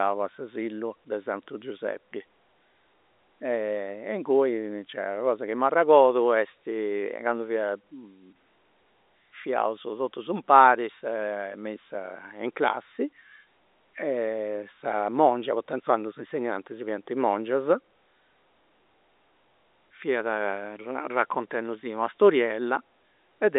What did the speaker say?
a s'asilu de santu giuseppi e inguni una cosa chi m'arregordu est candu fia fiaus totus impari in in classi e sa mongia, poita inzandus insegnantis fiant i' mongias, fiat raccontendusì una storiella e